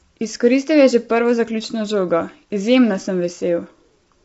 Izkoristil je že prvo zaključno žogo: "Izjemno sem vesel.